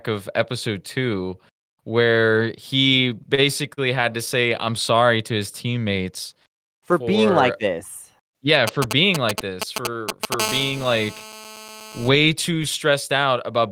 of episode two, where he basically had to say, I'm sorry to his teammates for, for being like this. Yeah, for being like this, for for being like way too stressed out about